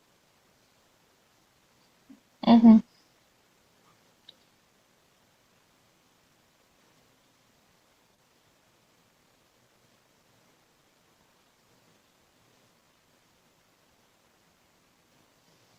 Ujú,